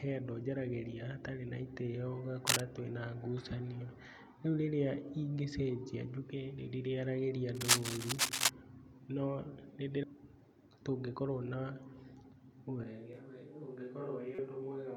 he andũ njaragĩria hatarĩ na itĩo, ũgakora twĩna ngucanio, rĩu rĩrĩa ingĩcenjia nduĩke ndirĩaragĩria andũ ũru, no nĩndĩrona tũngĩkorwo na ũngĩkorwo ũrĩ ũndũ mwega